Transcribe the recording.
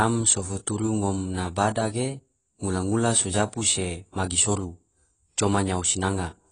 ngam so futuru ngom na bada ge ngula-ngula so japu se magi soru, coma nyao sinanga,